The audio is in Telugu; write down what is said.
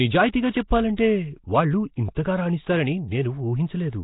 నిజాయితీగా చెప్పాలంటే వాళ్ళు ఇంతగా రాణిస్తారని నేను ఊహించలేదు.